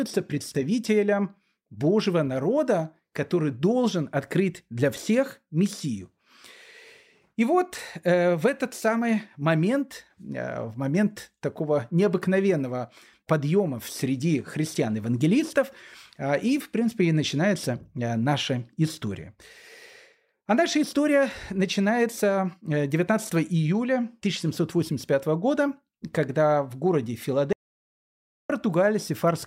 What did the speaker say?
представителем Божьего народа, который должен открыть для всех Мессию – и вот э, в этот самый момент, э, в момент такого необыкновенного подъема среди христиан-евангелистов, э, и, в принципе, и начинается э, наша история. А наша история начинается 19 э, июля 1785 года, когда в городе Филадельфия Португалии сефарской